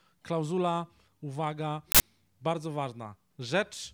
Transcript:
klauzula, uwaga, bardzo ważna. Rzecz,